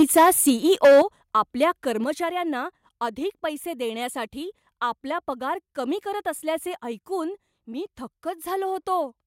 CEO. आपल्या कर्मचाऱ्यांना अधिक पैसे देण्यासाठी आपला पगार कमी करत असल्याचे ऐकून मी थक्कच झालो होतो.